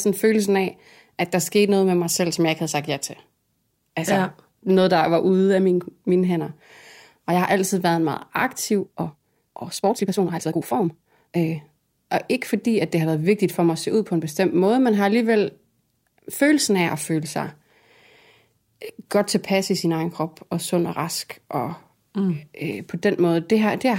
sådan følelsen af, at der skete noget med mig selv, som jeg ikke havde sagt ja til. Altså, ja. noget, der var ude af min, mine hænder. Og jeg har altid været en meget aktiv og, og sportslig person, og har altid været i god form. Øh, og ikke fordi, at det har været vigtigt for mig at se ud på en bestemt måde, men har alligevel følelsen af at føle sig øh, godt tilpas i sin egen krop, og sund og rask, og mm. øh, på den måde, det har, det har